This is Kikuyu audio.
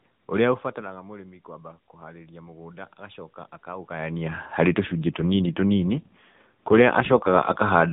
ũrĩa ũbataraga mũrĩmi kwamba kũharĩrĩria mũgũnda, agacoka akaũgayania harĩ tũcunjĩ tũnini tũnini, kũrĩa acokaga akahanda